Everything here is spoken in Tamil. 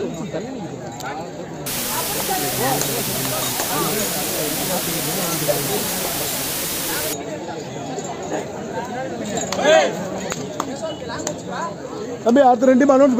தம்பி அடுத்த ரெண்டு அனௌன்ஸ்